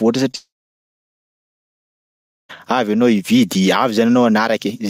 mivoatra satria avy anao ividy avy zany anao anaraka e,